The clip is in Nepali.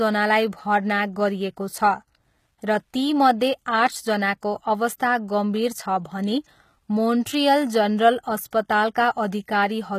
भर्ना गरिएको छ र तीमध्ये आठजनाको अवस्था गम्भीर छ भनी मोन्ट्रियल जनरल अस्पतालका अधिकारीहरूले